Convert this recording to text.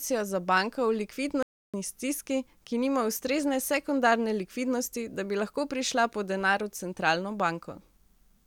za banko v likvidnostni stiski, ki nima ustrezne sekundarne likvidnosti, da bi lahko prišla po denar v centralno banko.